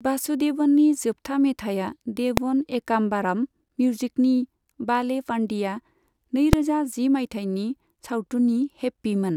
वासुदेवननि जोबथा मेथाया देवन एकामबाराम मिउजिकनि 'बाले पांडिया', नैरोजा जि मायथाइनि सावथुननि 'हैप्पी' मोन।